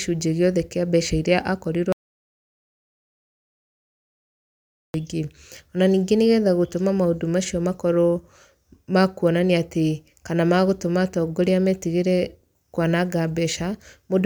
gĩcunjĩ gĩothe kĩa mbeca irĩa akorirwo ingĩ. Ona ningĩ nĩgetha gũtũma maũndũ macio makorwo ma kuonania atĩ kana ma gũtũma atongoria metigĩre kwananga mbeca, mũndũ